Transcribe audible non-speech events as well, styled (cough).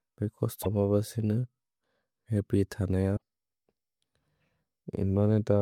कलम बसेन फुएश थन हैअ। (hesitation) हिन्त् मने त (hesitation)